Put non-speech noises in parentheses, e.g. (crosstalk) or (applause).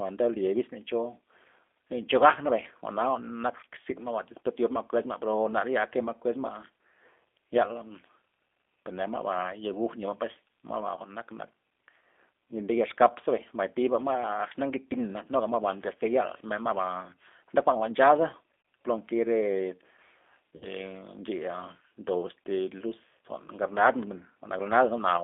ba ndele abis za cho, len cho gaj nabay jwa'na jwan nak rzynma' iz po thiob ma' kues ma bro nar ya kema' kuesma' yal per ne'a ma'ba yaguj ni'ma pues, ma'ba jwa'n nak nde ya xkapze, mbay thiba ma'ba nak gidtina' nuga ma'ba naxte yala, maba' nde kuan jwa'n nchama' za plo nke re (hesitation) ncheya ndob este luz jwa'n granad mbuymen granada' jwa'na